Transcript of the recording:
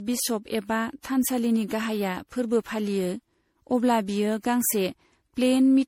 bishop एबा थानसालिनि गाहाया फोर्बो फालियो, अब्ला बियो गांसे प्लेइन